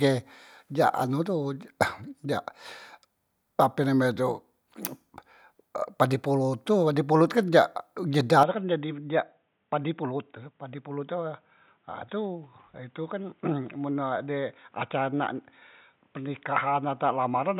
murge jak anu tu jak ape name tu pade polot tu, pade polot kan jak jeda tu kan jak padi polot tu, padi polot tu ape ha tu ha tu kan man ade acara nak pernikahan ata lamaran